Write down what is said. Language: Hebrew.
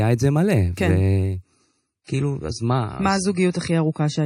את זה מלא. כן. וכאילו, אז מה... מה אז... הזוגיות הכי ארוכה